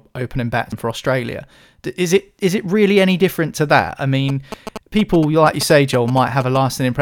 opening batsman for Australia. Is it is it really any different to that? I mean, people like you say, Joel, might have a lasting